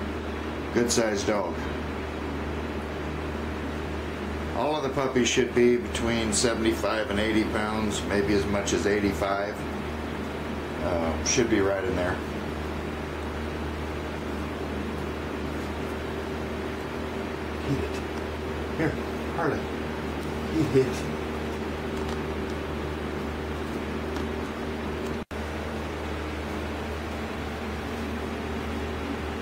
good sized dog. All of the puppies should be between 75 and 80 pounds, maybe as much as 85. Uh, should be right in there. Hit it. Here, Harley. He it.